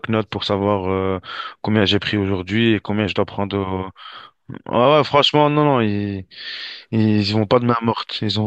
bloc-notes pour savoir euh, combien j'ai pris aujourd'hui et combien je dois prendre. au- Ouais, ouais, franchement, non, non, ils, ils y vont pas de main morte. Ils